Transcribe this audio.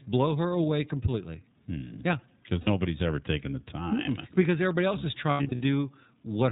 blow her away completely. Hmm. Yeah. Because nobody's ever taken the time. Because everybody else is trying to do what